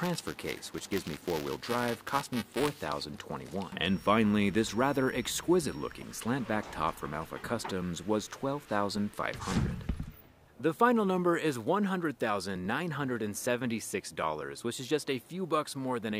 transfer case, which gives me four-wheel drive, cost me $4,021. And finally, this rather exquisite-looking slant-back top from Alpha Customs was $12,500. The final number is $100,976, which is just a few bucks more than